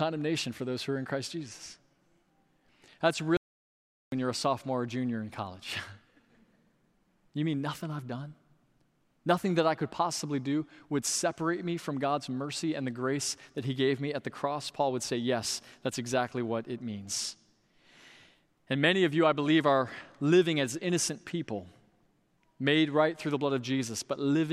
condemnation for those who are in Christ Jesus. That's really when you're a sophomore or junior in college. you mean nothing I've done? Nothing that I could possibly do would separate me from God's mercy and the grace that He gave me at the cross? Paul would say, Yes, that's exactly what it means. And many of you, I believe, are living as innocent people, made right through the blood of Jesus, but living